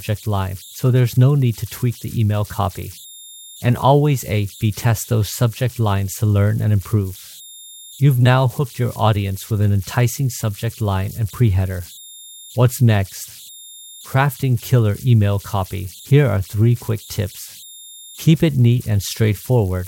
subject line, so there's no need to tweak the email copy. And always A, B test those subject lines to learn and improve. You've now hooked your audience with an enticing subject line and preheader. What's next? Crafting killer email copy. Here are three quick tips. Keep it neat and straightforward